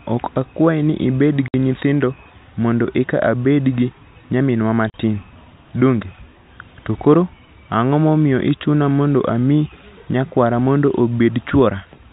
'Ok akwayi ni ibed gi nyithindo mondo eka abed gi nyaminwa matin, donge? To koro, ang'o momiyo ichuna mondo amiyi nyakwara mondo obed chwora?